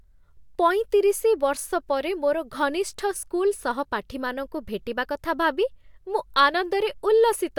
ପଇଁତିରିଶି ବର୍ଷ ପରେ ମୋର ଘନିଷ୍ଠ ସ୍କୁଲ୍ ସହପାଠୀମାନଙ୍କୁ ଭେଟିବା କଥା ଭାବି ମୁଁ ଆନନ୍ଦରେ ଉଲ୍ଲସିତ